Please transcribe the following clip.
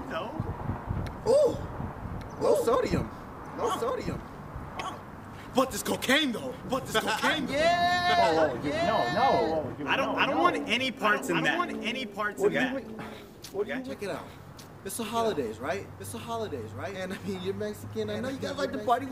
know. Ooh, low sodium. Wow. But this cocaine though. yeah. Oh, oh, no, no. I don't. I don't want any parts in that. What okay? do you mean? Check it out. It's the holidays, right? And I mean, you're Mexican.